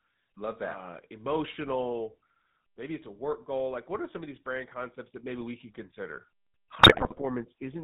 love that uh, emotional maybe it's a work goal like what are some of these brand concepts that maybe we could consider high performance isn't